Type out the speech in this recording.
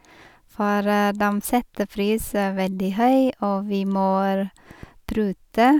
For dem setter pris veldig høy, og vi må prute.